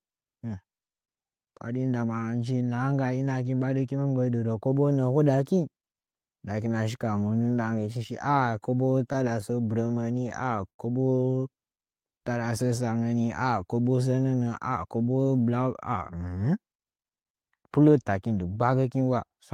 ɓarin dama nji nahaga i ndɨɗangɚ kin ɓari hɨkin mɨ mbɚrdɨ rɚ kobo huɗakin nda kin nda kina shi ka monu ndɨɗangɚ shi shi a kobo tada sɚ bɨrɚmɚ ni kobo taɗa sɚ tsangɚ ni aa kobo sɚnɚnɚ kobo bula umm.